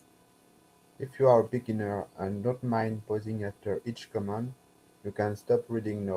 If you are a beginner and don't mind pausing after each command, you can stop reading